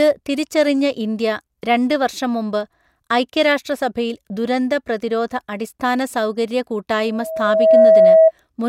തിരിച്ചറിഞ്ഞ ഇന്ത്യ രണ്ട് വര്ഷം മുമ്പ് ഐക്യരാഷ്ട്രസഭയില്‍ ദുരന്ത പ്രതിരോധ അടിസ്ഥാന സൗകര്യ കൂട്ടായ്മ സ്ഥാപിക്കുന്നതിന്